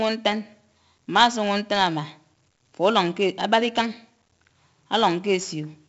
ñtán, ámásòñò ñtán ámá, áfòlóñ ké ábárá íkáñ, álóñ k'ésiò,